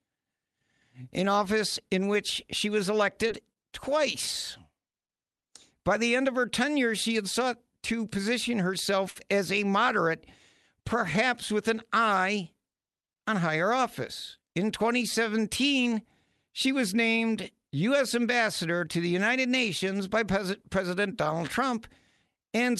an office in which she was elected twice. By the end of her tenure, she had sought to position herself as a moderate, perhaps with an eye on higher office. In 2017, she was named U.S. Ambassador to the United Nations by Pres- President Donald Trump and